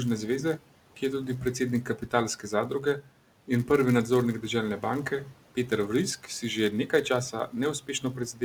zveze, ki je tudi predsednik kapitalske zadruge in prvi nadzornik deželne banke, Peter Vrisk si že nekaj časa neuspešno prizadeva